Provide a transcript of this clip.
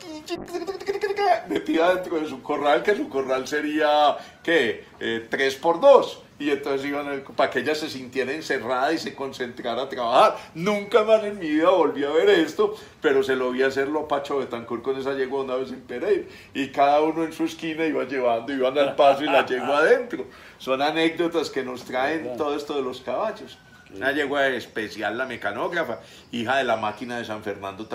metida dentro de su corral, que su corral sería, ¿qué? Eh, por dos y entonces iban para que ella se sintiera encerrada y se concentrara a trabajar. Nunca más en mi vida volví a ver esto, pero se lo vi hacerlo a Pacho Betancourt con esa yegua una vez en Pereira. Y cada uno en su esquina iba llevando, iban al paso y la yegua adentro. Son anécdotas que nos traen todo esto de los caballos. Una yegua especial, la mecanógrafa, hija de la máquina de San Fernando,